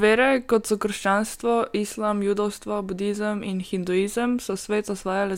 Vere, kot so krščanstvo, islam, judovstvo, budizem in hinduizem, so svet osvajale